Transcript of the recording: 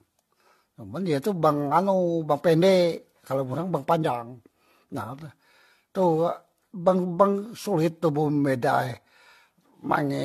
cuman ye tu bang anu bang pendek kalu musang bang panjang, nah tu bang bang sulit tobo beda e mange